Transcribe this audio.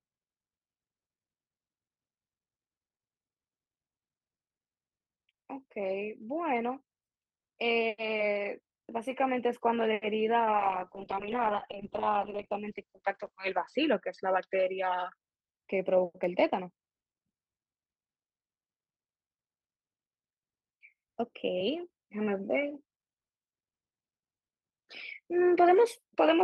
Ok, bueno, eh, básicamente es cuando la herida contaminada entra directamente en contacto con el bacilo, que es la bacteria que provoca el tétano. Ok, déjame ver. Mm, podemos, podemos